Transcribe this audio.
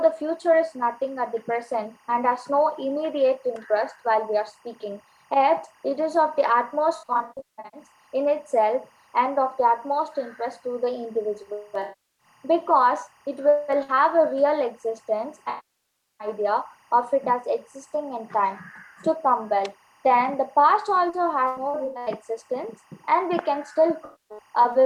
the future is nothing at the present and has no immediate interest while we are speaking, yet it is of the utmost consequence in itself and of the utmost interest to the individual because it will have a real existence idea of it as existing in time to come well. Then the past also has no existence and we can still a